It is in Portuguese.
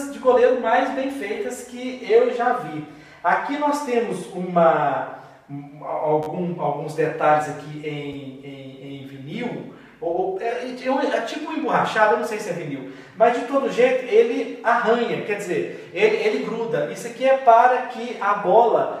de goleiro mais bem feitas que eu já vi. Aqui nós temos uma, algum, alguns detalhes aqui em, em, em vinil, ou, é, é, é tipo um emborrachado, eu não sei se é vinil, mas de todo jeito ele arranha, quer dizer, ele, ele gruda. Isso aqui é para que a bola